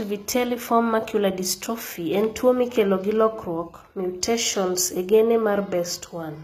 vitelliform macular dystrophy (BVMD) en tuwo mikelo gi lokruok (mutations) e gene mar BEST1.